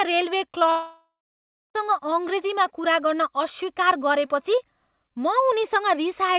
railway क्लर्कले मसँग अङ्ग्रेजीमा कुरा गर्न अस्वीकार गरेपछि म उनीसँग रिसाएको